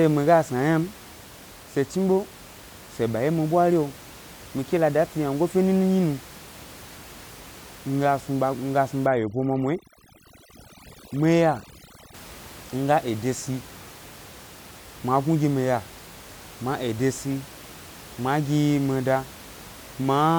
ye mi ga sna ʻyna m, se chniɓe se ɓa ʻwye é mi ɓwario, mi ke la da tsi wyangofe nini nu, mi ga snu ɓa yebo gbmagbma, mi ʻya mi ga ede si ma gnu gi mi ʻya, ma ede si ma gi mi da, ma